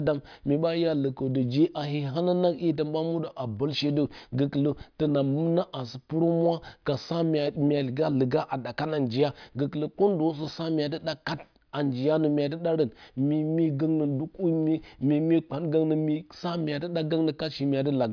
dam mye ba iya lokodəje a yue hananang iye ton ɓa mudə a bolse də gokɨlə tona muna a sɨ purə humwa ka samna hya miya liga a ɗakan a njiya gokɨlə kondosə samna dɨ da kat a njiya nə mya dɨ ɗarə mye mye gounə dɨ ku mye mye kpangə imi samua dɨ ɗa gonna kat shimya dɨ laga